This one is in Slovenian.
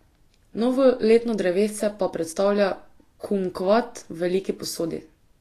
Novoletno drevesce pa predstavlja kumkvat v veliki posodi.